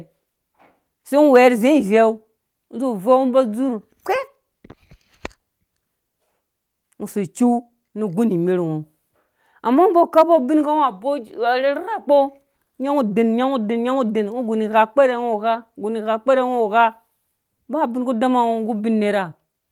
sei ngɔ wɛrh zĩ ivɛu zĩ vɛumbɔ dzur kwɛr ngɔ sei cuu nu gũini imerh ngɔ amma ngɔ ba kau ubingha ngɔ rhɛrhɛrakpɔ nyaũ den nyaũ ngɔ gũ nigha kpɛrhɛ ngɔ gha ganigha kpɛrhɛ ngɔ gha ba ubin ku dama ngɔ nggu ubin nerha